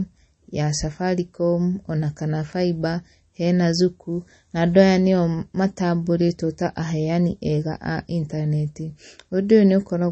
ya Safaricom ona kana ya Faiba, hena Zuku na andũ aya nĩo matambũrĩtwo ta aheani ega a intaneti. Ũndũ ũyũ nĩ ũkoragwo